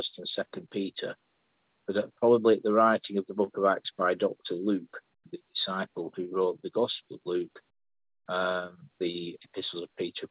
First and Second Peter, but at, probably at the writing of the book of Acts by Dr. Luke, the disciple who wrote the Gospel of Luke, um, the epistles of Peter